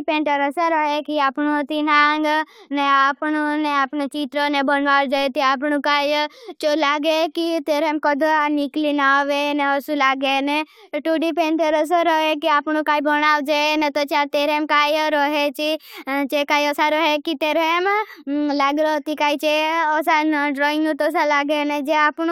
पेंटर अच्छा रहे। कि आपनों थी नहांग ने आपनों ने आपने चीत्रों ने बनवार जाये थे। आपनों काई चो लागे। कि तेरें कद निकली ना आवे ने हसु लागे ने टूडी पेंटर अच्छा रहे। कि आपनों काई बनाव जाये। ने तो चार तेरें काई रहे ची चे काई असा रहे। कि तेरें लाग रहती काई। चे असा ड्रोइंग ने तो चार लागे। ने जे आपनों